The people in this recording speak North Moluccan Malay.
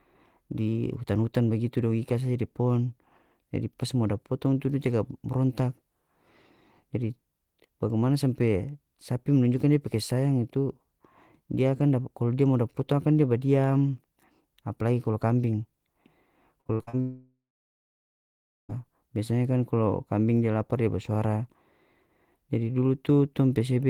di hutan-hutan bagitu dong ika saja di pohon jadi pas mo dapa potong itu dong jaga barontak jadi bagimana sampe sapi menunjukan dia pe kasi sayang itu dia akan kalu dia mo dapat potong akan dia badiam apalagi kalu kambing kalu kambing suda biasanya kan kalu kambing dia lapar dia ba suara jadi dulu tu tong pe sebe